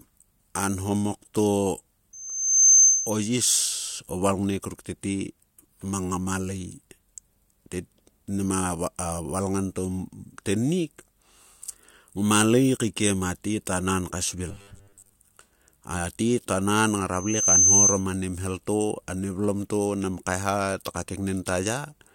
nhomok to o yis, o valngek ruk tete, mang ngama lei. Tei mnam a valngan to tennik, ngama lei kaikiem a tet a nan ka svil. A tet anan ngara vle ka nho orom a nemhel to a ne vlom to, nam kaeha tka keknen ta ya,